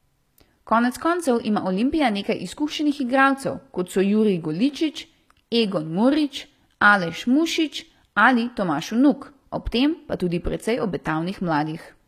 Konec koncev ima Olimpija nekaj izkušenih igralcev, kot so Jurij Goličič, Egon Murič, Aleš Mušič ali Tomaž Vnuk, ob tem pa tudi precej obetavnih mladih.